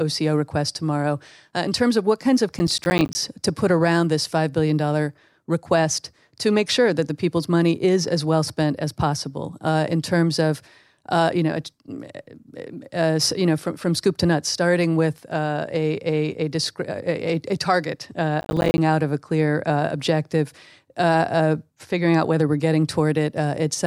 OCO request tomorrow uh, in terms of what kinds of constraints to put around this five billion dollar request to make sure that the people's money is as well spent as possible uh, in terms of uh, you know, uh, you know, from, from scoop to nuts, starting with uh, a, a, a, a, a, target, uh, a laying out of a clear objective, figuring out whether we're getting toward it, et